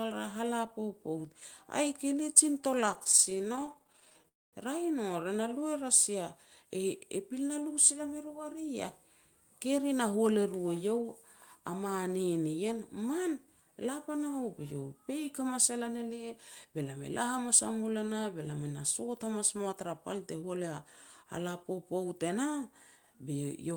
sol rea hala popout." "Aih, ke lia jin tolak si nouk." "Raeh i no, ri na lu er a sia." "E-e pil na lu sila me ru a ri iah." "Ke ri na hoal e ru eiau, a manin ien", "man, la pana u." Be eiau peik hamas e lan elia be lam e la hamas a mul e nah, be lam na sot hamas moa tara pal te hual ia hala popout e nah, be ei-eiau